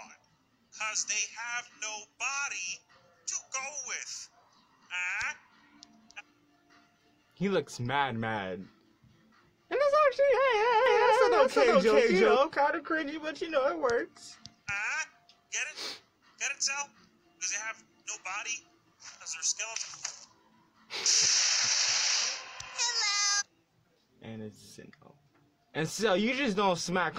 Because they have no body to go with. Ah? He looks mad, mad. And that's actually, hey, hey, that's an okay joke, you know, kind of cringy, but you know, it works. Ah? Get it? Get it, Sal? Because they have no body? Because they're skeletons? and it's Zeno. And so you just don't smack